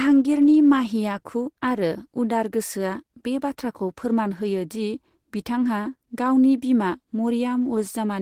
जाहांगिरनि माहि आखु आरो उदार गोसोआ बे बाथ्राखौ फोरमान होयो दि बिथांहा गावनि बिमा मरियाम उज